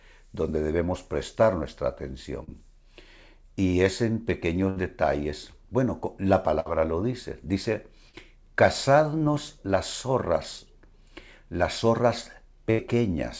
donde debemos prestar nuestra atención. Y es en pequeños detalles. Bueno, la palabra lo dice. Dice, cazadnos las zorras, las zorras pequeñas